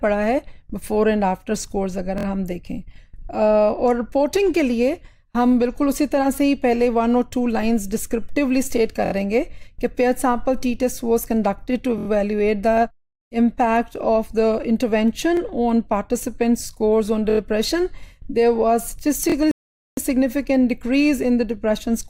पड़ा है before and after scores अगर हम देखें और रिपोर्टिंग के लिए हम बिल्कुल उसी तरह से ही पहले वन और टू लाइंस डिस्क्रिप्टिवली स्टेट करेंगे कि pair sample t test was conducted to evaluate the impact of the intervention on participant scores on depression there was statistically significant decrease in the depression